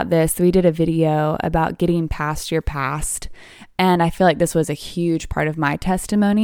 this. We did a video about getting past your past and I feel like this was a huge part of my testimony